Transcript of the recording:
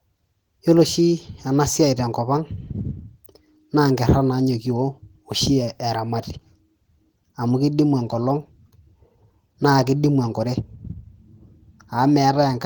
yiolo oshi enasiai tenkop ang naa inkerra nanyokio oshi eramati amu kidimu enkolong naa kidimu enkure amu meetae enkare